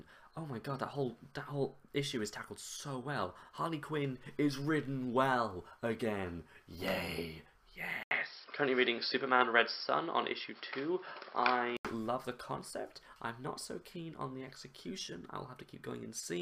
oh my god, that whole that whole issue is tackled so well. Harley Quinn is written well again. Yay! Yes! Currently reading Superman Red Son on issue 2. I love the concept. I'm not so keen on the execution. I'll have to keep going and see.